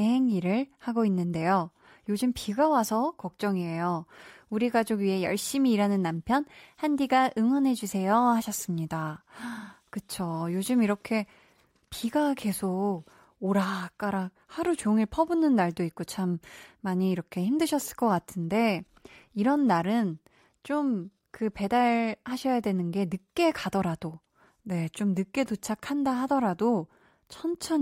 대행 일을 하고 있는데요. 요즘 비가 와서 걱정이에요. 우리 가족 위해 열심히 일하는 남편, 한디가 응원해주세요 하셨습니다. 그쵸. 요즘 이렇게 비가 계속 오락가락 하루 종일 퍼붓는 날도 있고 참 많이 이렇게 힘드셨을 것 같은데 이런 날은 좀 그 배달 하셔야 되는 게 늦게 가더라도 네, 좀 늦게 도착한다 하더라도 천천히